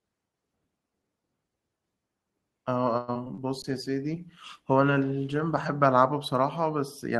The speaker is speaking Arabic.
اه اه بص يا سيدي هو انا الجيم بحب العبه بصراحة بس